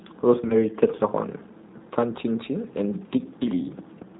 Rosemary Tessensohn Tan Chin Chin and Dick Lee